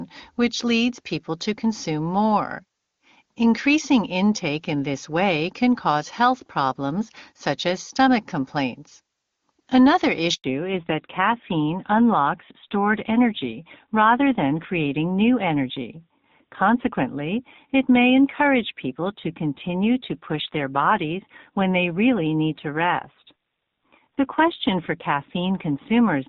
which leads people to consume more. Increasing intake in this way can cause health problems such as stomach complaints. Another issue is that caffeine unlocks stored energy rather than creating new energy. Consequently, it may encourage people to continue to push their bodies when they really need to rest. The question for caffeine consumers,